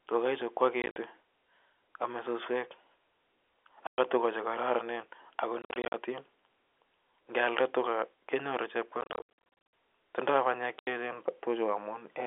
agetu AME suswek ago Tuga chekararanen tindoi chepkondok chechang